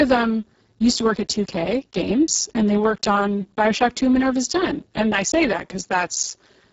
of them used to work at 2K Games and they worked on Bioshock 2 Minerva's Den. And I say that because that's